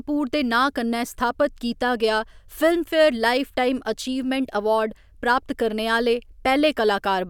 कपूर दे नांऽ कन्नै स्थापत कीता गेआ फिल्मफेयर लाइफटाइम अचीवमेंट अवार्ड प्राप्त करने आह्‌‌‌ले पैह्‌‌‌ले कलाकार